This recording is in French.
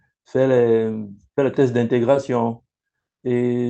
fais les, fais les tests d'intégration, et